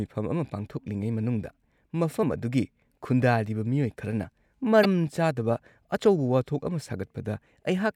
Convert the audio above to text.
ꯃꯤꯐꯝ ꯑꯃ ꯄꯥꯡꯊꯣꯛꯂꯤꯉꯩ ꯃꯅꯨꯡꯗ ꯃꯐꯝ ꯑꯗꯨꯒꯤ ꯈꯨꯟꯗꯥꯔꯤꯕ ꯃꯤꯑꯣꯏ ꯈꯔꯅ ꯃꯔꯝ ꯆꯥꯗꯕ ꯑꯆꯧꯕ ꯋꯥꯊꯣꯛ ꯑꯃ ꯁꯥꯒꯠꯄꯗ ꯑꯩꯍꯥꯛꯅ